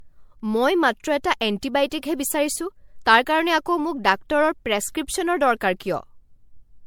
মই মাত্ৰ এটা এণ্টিবায়'টিকহে বিচাৰিছোঁ! তাৰ কাৰণে আকৌ মোক ডাক্তৰৰ প্ৰেছক্ৰিপশ্যনৰ দৰকাৰ কিয়?